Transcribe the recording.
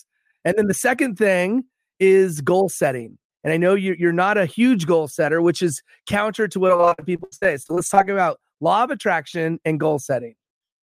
And then the second thing is goal setting. And I know you're not a huge goal setter, which is counter to what a lot of people say. So let's talk about law of attraction and goal setting.